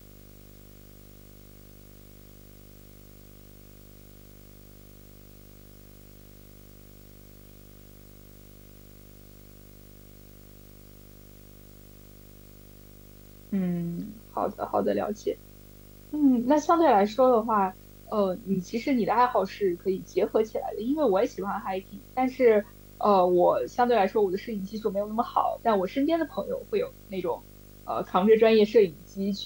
嗯，好的，好的，了解。嗯，那相对来说的话，呃，你其实你的爱好是可以结合起来的，因为我也喜欢 hiking，但是呃，我相对来说我的摄影技术没有那么好，但我身边的朋友会有那种呃扛着专业摄影机去